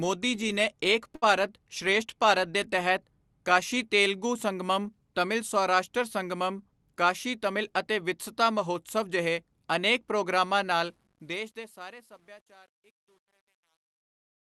ਮੋਦੀ ਜੀ ਨੇ ਏਕ ਭਾਰਤ, ਸ਼੍ਰੇਸ਼ਠ ਭਾਰਤ ਦੇ ਤਹਿਤ ਕਾਸ਼ੀ ਤੇਲਗੁ ਸੰਗਮਮ, ਤਮਿਲ ਸੌਰਾਸ਼ਟਰ ਸੰਗਮਮ, ਕਾਸ਼ੀ ਤਮਿਲ ਅਤੇ ਵਿਤਸਤਾ ਮਹੋਤਸਵ ਜਿਹੇ ਅਨੇਕ ਪ੍ਰੋਗਰਾਮਾਂ ਨਾਲ ਦੇਸ਼ ਦੇ ਸਾਰੇ ਸੱਭਿਆਚਾਰ ਇੱਕ ਦੂਸਰੇ ਦੇ ਨਾਲ ਅੱਗੇ ਵਧਣ